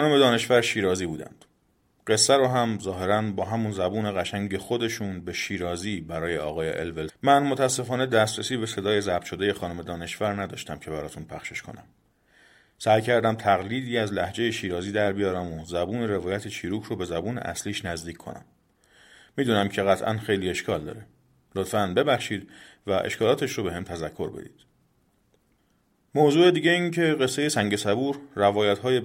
خانم دانشور شیرازی بودند. قصه رو هم ظاهرا با همون زبون قشنگ خودشون به شیرازی برای آقای الول من متاسفانه دسترسی به صدای ضبط شده خانم دانشور نداشتم که براتون پخشش کنم. سعی کردم تقلیدی از لحجه شیرازی در بیارم و زبون روایت چیروک رو به زبون اصلیش نزدیک کنم. میدونم که قطعا خیلی اشکال داره. لطفا ببخشید و اشکالاتش رو به هم تذکر بدید. موضوع دیگه این که قصه سنگ صبور روایت های